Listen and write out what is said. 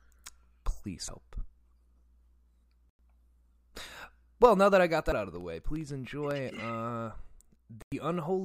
Please help. Well, now that I got that out of the way, please enjoy. The Unholy